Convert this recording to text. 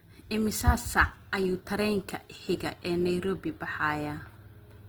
imisa saac ayuu tareenka xiga ee nairobi baxaya?